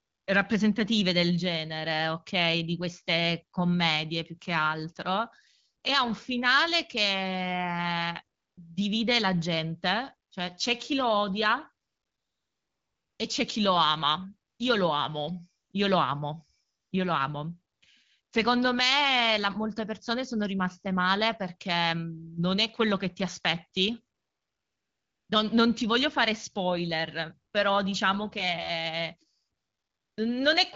rappresentative del genere, ok? Di queste commedie più che altro. E ha un finale che divide la gente, cioè c'è chi lo odia e c'è chi lo ama. Io lo amo, io lo amo, io lo amo. Secondo me la- molte persone sono rimaste male perché mh, non è quello che ti aspetti non, non ti voglio fare spoiler, però diciamo che eh, non è